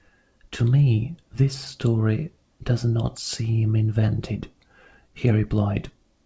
"To me this story does not seem invented," he replied.